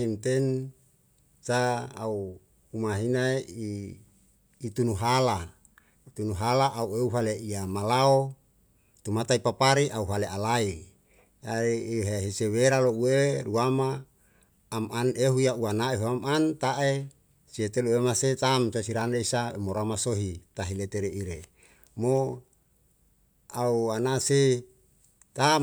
himten sa au uma hinae i utu nu hala utu nu hala au eu hale i amalao tumatae i papari au hale alae ae i he hise wera lo'ue wama am an ehu ya uawana ehuam an ta'e sie telu elu me se tam se sirane isa i mora masohi tahi lete re ire mo au anasi tam